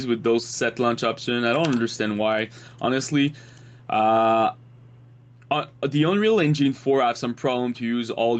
with those set launch option. I don't understand why. Honestly, uh, uh, the Unreal Engine 4 I have some problem to use all